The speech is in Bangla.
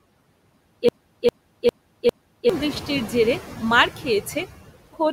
বৃষ্টির জেরে মার খেয়েছে, খরিফ